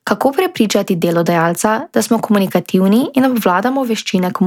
Kako prepričati delodajalca, da smo komunikativni in obvladamo veščine